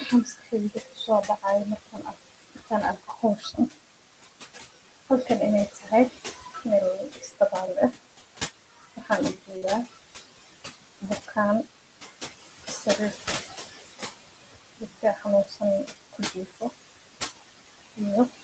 Wax miskah keyga ku soo dhacay markaan ark, markaan arko hawshana. Halkan inay tahay meel istabaale, waxaan u jiidaa bukaan sarirta dadka xamuunsan ku jiifo iyo